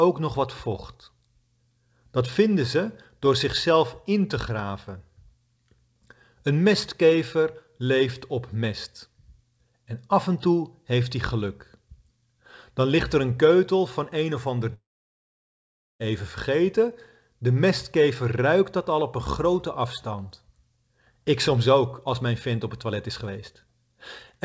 ook nog wat vocht. Dat vinden ze door zichzelf in te graven. Een mestkever leeft op mest. En af en toe heeft hij geluk. Dan ligt er een keutel van een of ander even vergeten, de mestkever ruikt dat al op een grote afstand. Ik soms ook, als mijn vent op het toilet is geweest.